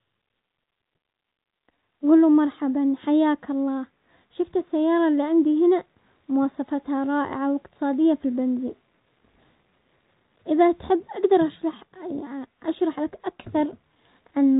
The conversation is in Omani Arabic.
اقوله مرحبا حياك الله، شفت السيارة اللي عندي هنا؟ مواصفاتها رائعة واقتصادية في البنزين، اذا تحب اقدر اشرح-اشرح لك اكثر عن